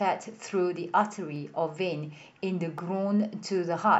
fed through the artery or vein in the groin to the heart